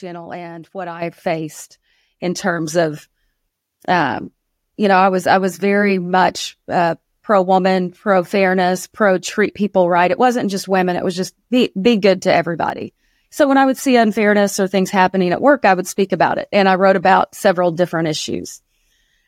Channel and what I faced in terms of, um, you know, I was I was very much uh, pro woman, pro fairness, pro treat people right. It wasn't just women; it was just be be good to everybody. So when I would see unfairness or things happening at work, I would speak about it, and I wrote about several different issues.